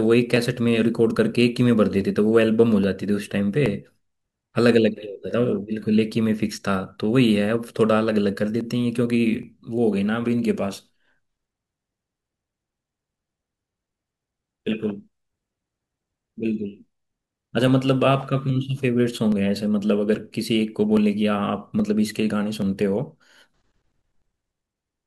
वो एक कैसेट में रिकॉर्ड करके एक ही में भर देते तो वो एल्बम हो जाती थी उस टाइम पे अलग अलग नहीं होता था वो बिल्कुल एक ही में फिक्स था तो वही है अब थोड़ा अलग अलग कर देते हैं क्योंकि वो हो गई ना अभी इनके पास बिल्कुल बिल्कुल अच्छा मतलब आपका कौन सा फेवरेट सॉन्ग है ऐसे मतलब अगर किसी एक को बोले कि हाँ, आप मतलब इसके गाने सुनते हो